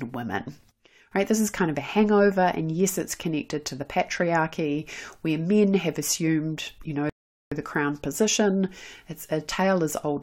women right? This is kind of a hangover, and yes, it's connected to the patriarchy where men have assumed, you know, the crown position. It's a tale as old